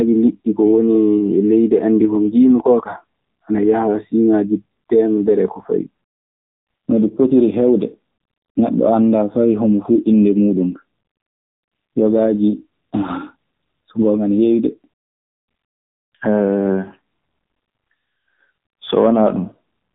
liddi ko woni e leydi am di ko jimiko ka ana yaha si ngaji temedere e ko fawi. No ɗi potiri heewde. Neɗɗo anndaa fay homo fuu innde muuɗun kaa. Yogaaji, so ngoonga ana heewi dee. so wonaa ɗum,